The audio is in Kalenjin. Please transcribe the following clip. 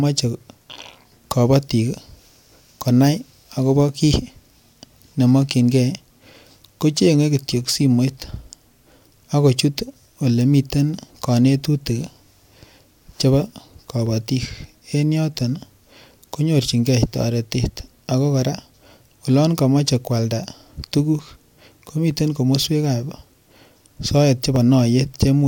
komoche kabatik konai agobo kii ne mokyingei ko chengei Kityo simoit ak kochut Ole miten konetutik chebo kabatik en yoton konyorchigei toretet ak kora olon komoche koalda tuguk komiten komoswek chebo soet chebo naayeet Che Imuch koboisien